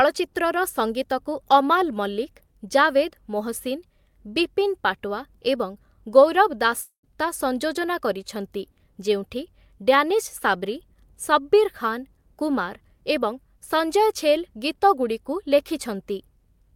ଚଳଚ୍ଚିତ୍ରର ସଙ୍ଗୀତକୁ ଅମାଲ ମଲ୍ଲିକ, ଜାଭେଦ୍-ମୋହସିନ୍, ବିପିନ୍ ପାଟୱା, ଏବଂ ଗୌରବ ଦାସଗୁପ୍ତା ସଂଯୋଜନା କରିଛନ୍ତି, ଯେଉଁଠି ଡ୍ୟାନିଶ ସାବ୍ରି, ଶବ୍ବୀର ଖାନ, କୁମାର, ଏବଂ ସଞ୍ଜୟ ଛେଲ ଗୀତଗୁଡ଼ିକୁ ଲେଖିଛନ୍ତି ।